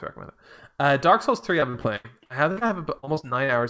I recommend it. Uh, Dark Souls 3. I've been playing. I think I have almost nine hours